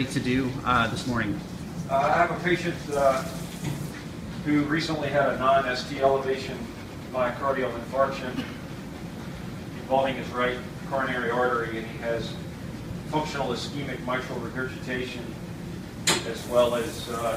to do uh, this morning? Uh, I have a patient uh, who recently had a non-ST elevation myocardial infarction involving his right coronary artery, and he has functional ischemic mitral regurgitation as well as uh,